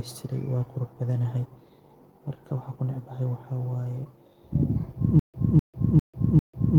udamestire wu qurux badan yahay marka waxa an kunecbahay waxa waye